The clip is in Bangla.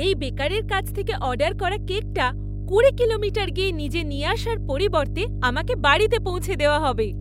এই বেকারের কাছ থেকে অর্ডার করা কেকটা কুড়ি কিলোমিটার গিয়ে নিজে নিয়ে আসার পরিবর্তে আমাকে বাড়িতে পৌঁছে দেওয়া হবে।